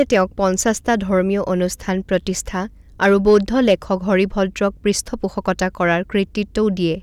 তেওঁক পঞ্চাছটা ধৰ্মীয় অনুষ্ঠান প্ৰতিষ্ঠা আৰু বৌদ্ধ লেখক হৰিভদ্ৰক পৃষ্ঠপোষকতা কৰাৰ কৃতিত্বও দিয়ে।